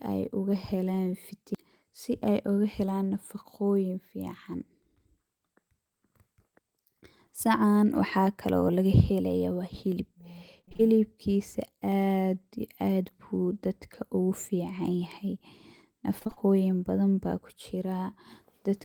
aya uga helaaan vi..,si aya uga helaan nafaqoyin fiican. Sacaan waxaa kaloo lagan helaya waa hilib ,hilibkiisa aad iyo aad buu dadka ugu fiican yahay ,nafaqoyin badan baa ku jiraa